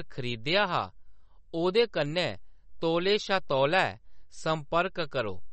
खरीदेआ हा, ओह्‌‌‌दे कन्नै तौले शा तौलै संपर्क करो